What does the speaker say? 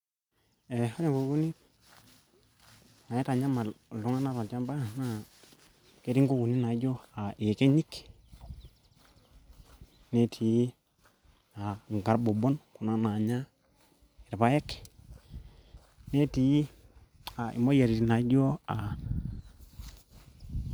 eh, ore inkukunik naitanyamal iltung'anak tolchamba naa ketii inkukunik naijo iyekenyik netii uh, inkarbobon kuna naanya irpayek netii imoyiariti n naijo